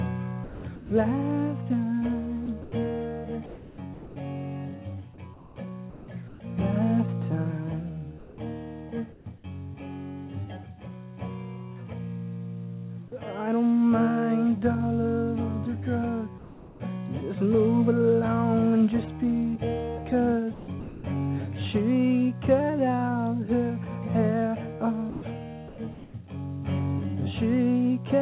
last time, last time. I don't mind all of the drugs. Just move along and just because she cut out her she